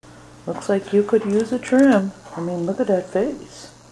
Looks like you could use a trim. I mean, look at that face.